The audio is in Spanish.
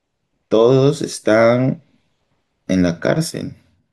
todos están en la cárcel,